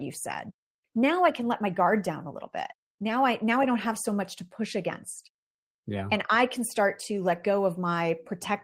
you said. Now I can let my guard down a little bit. Now I now I don't have so much to push against. Yeah. And I can start to let go of my protective